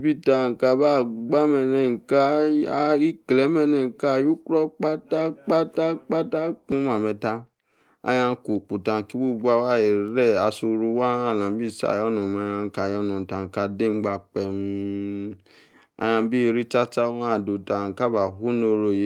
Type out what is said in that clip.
bitch, inkaba- gbah. menneh inka- ya- ah, Iweh memeh. inka yah- ukruor kpata kpata- kpata. kon, muameh tah. ahia kwo-okpotah, inki bu- bua wah- alabi sah- yor nor meh. inka yor nor tah, kah die- eigba, kpeem. ahia bi ri- tcha- tcha. wah ado'h tah nkaba fu noro